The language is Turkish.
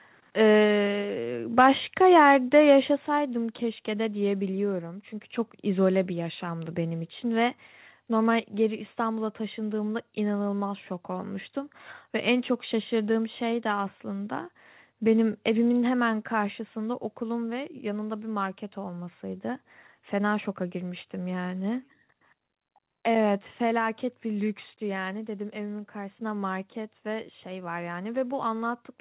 Ee, başka yerde yaşasaydım keşke de diyebiliyorum. Çünkü çok izole bir yaşamdı benim için ve normal geri İstanbul'a taşındığımda inanılmaz şok olmuştum. Ve en çok şaşırdığım şey de aslında benim evimin hemen karşısında okulum ve yanında bir market olmasıydı. Fena şoka girmiştim yani. Evet, felaket bir lükstü yani. Dedim evimin karşısına market ve şey var yani. Ve bu anlattıklarım